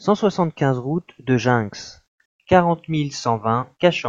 cent soixante-quinze route de Ginx, quarante mille cent vingt Cachen